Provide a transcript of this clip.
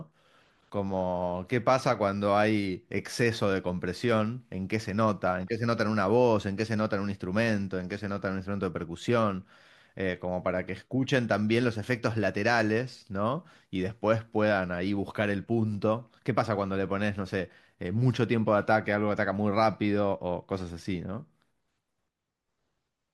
Como, ¿qué pasa cuando hay exceso de compresión? ¿En qué se nota? ¿En qué se nota en una voz? ¿En qué se nota en un instrumento? ¿En qué se nota en un instrumento de percusión? Eh, como para que escuchen también los efectos laterales, ¿no? Y después puedan ahí buscar el punto. ¿Qué pasa cuando le pones, no sé, eh, mucho tiempo de ataque, algo que ataca muy rápido o cosas así, ¿no?